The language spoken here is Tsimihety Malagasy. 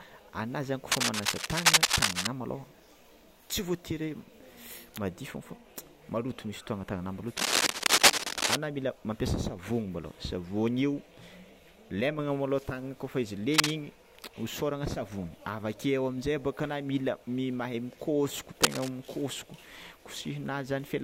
anao zany kôfa magnasa tagnagna tagnagnao malôha tsy votery madio fogny maloto misy fotoagna tagnagnao maloto ano mila mampiasa savony malôha, savony lemana malôha tagnagna kôfa izy legna igny hosorana savony avakeo amizay bôka anao mila mi- mahay mikosoka tegna mikosoko, kosehinao zany